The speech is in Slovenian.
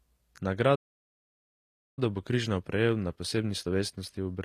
Nagrado bo Križnar prejel na posebni slovesnosti v